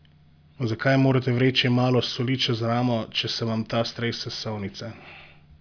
Zakaj morate vreči malo soli čez ramo, če se vam ta strese iz solnice?